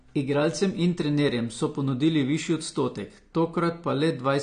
Igralcem in trenerjem so ponudili višji odstotek, tokrat pa le